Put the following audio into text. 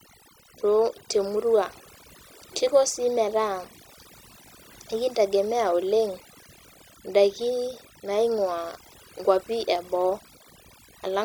temurua kiko si metaa ekintegemea oleng ndakin naingua boo alang